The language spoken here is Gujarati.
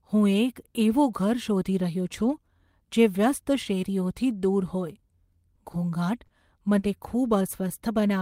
"હું એક એવું ઘર શોધી રહ્યો છું જે વ્યસ્ત શેરીઓથી દૂર હોય ઘોંઘાટ મને ખૂબ અસ્વસ્થ બનાવે